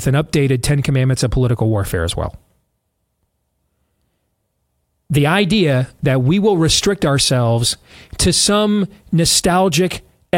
an updated 10 Commandments of Political Warfare as well. The idea that we will restrict ourselves to some nostalgic,